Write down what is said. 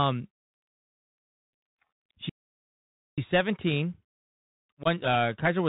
Um, she's seventeen. When uh, Kaiser was